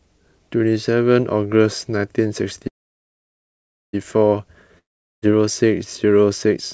twenty seven August nineteen sixty four zero six zero six